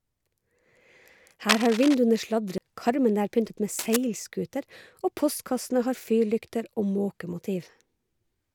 Her har vinduene sladrespeil, karmene er pyntet med seilskuter, og postkassene har fyrlykter og måkemotiv.